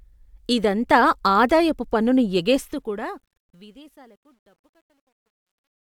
ఇదంతా ఆదాయపు పన్నును ఎగేస్తూ కూడా, విదేశాలకు డబ్బు కట్టలు పంపే వాళ్ళ